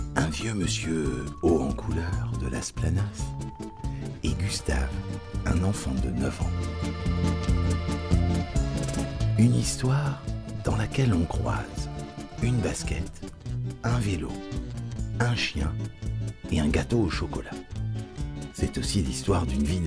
un vieux monsieur haut en couleur de Las Planas, et Gustave, un enfant de 9 ans. Une histoire dans laquelle on croise une basket, un vélo, un chien et un gâteau au chocolat. C'est aussi l'histoire d'une vie de